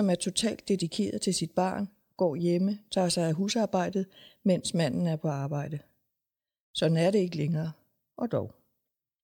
er totalt dedikeret til sit barn, går hjemme, tager sig af husarbejdet, mens manden er på arbejde. Sådan er det ikke længere, og dog.